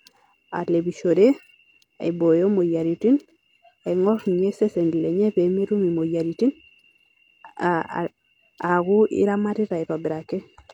alepishore, aibooyo moyiaritin, aing'or nye seseni lenye pee metum imoyiaritin aa aa aaku iramatita aitobiraki.